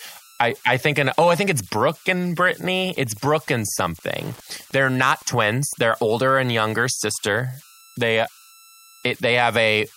I, I think an oh I think it's Brooke and Brittany. It's Brooke and something. They're not twins. They're older and younger sister. They it, they have a